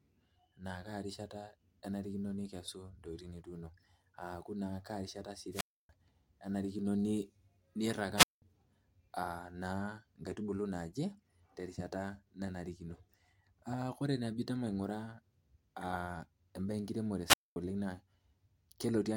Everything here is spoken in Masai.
na kaa rishata enarikino pekesisho aaku naa kaarishata enarino nirakan a naa nkaitubulu naji terishata naji ainguraa embae enkiremore oleng kelotie